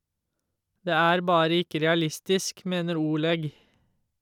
Det er bare ikke realistisk, mener Oleg.